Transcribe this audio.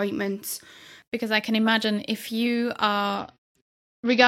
appointments. Because I can imagine if you are, regardless